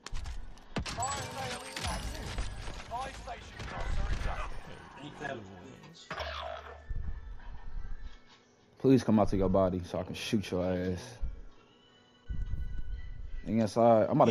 Please come out to your body so I can shoot your ass. He inside. I'm about to